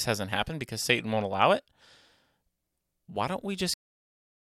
hasn't happened because Satan won't allow it, why don't we just